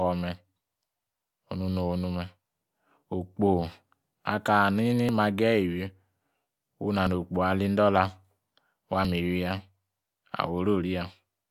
mme onu nonu mme. Okpo alii indolah wa mii-iwi ya awo oro-riya.